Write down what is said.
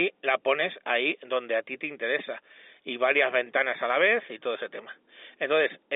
y la pones ahí donde a ti te interesa y varias ventanas a la vez y todo ese tema. Entonces,